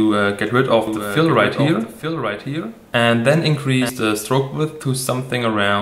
uh, get rid of the fill right here and then increase the stroke width to something around,